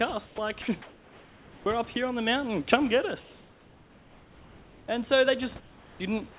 us. Like, we're up here on the mountain, come get us. And so they just didn't